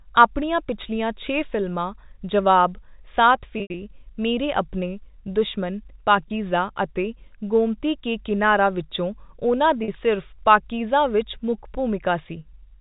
ਆਪਣੀਆਂ ਪਿਛਲੀਆਂ ਛੇ ਫ਼ਿਲਮਾਂ 'ਜਵਾਬ', 'ਸਾਤ ਫੇਰੇ', 'ਮੇਰੇ ਅਪਨੇ', 'ਦੁਸ਼ਮਨ', 'ਪਾਕਿਜ਼ਾਹ' ਅਤੇ 'ਗੋਮਤੀ ਕੇ ਕਿਨਾਰਾ' ਵਿੱਚੋਂ ਉਨ੍ਹਾਂ ਦੀ ਸਿਰਫ਼ 'ਪਾਕੀਜ਼ਾ' ਵਿੱਚ ਮੁੱਖ ਭੂਮਿਕਾ ਸੀ।